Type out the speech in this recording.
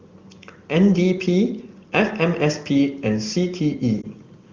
N D P F M S P and C T E